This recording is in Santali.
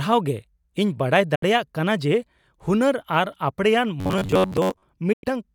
ᱜᱮ ! ᱤᱧ ᱵᱟᱰᱟᱭ ᱫᱟᱲᱮᱭᱟᱜ ᱠᱟᱱᱟ ᱡᱮ ᱦᱩᱱᱟᱹᱨ ᱟᱨ ᱟᱯᱲᱮᱭᱟᱱ ᱢᱚᱱᱚᱡᱳᱜ ᱫᱚ ᱢᱤᱫᱴᱟᱝ